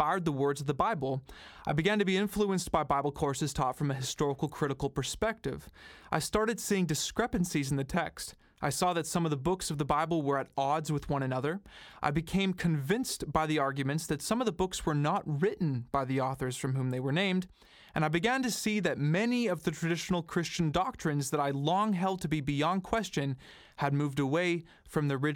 the words of the Bible, I began to be influenced by Bible courses taught from a historical critical perspective. I started seeing discrepancies in the text, I saw that some of the books of the Bible were at odds with one another. I became convinced by the arguments that some of the books were not written by the authors from whom they were named, and I began to see that many of the traditional Christian doctrines that I long held to be beyond question had moved away from the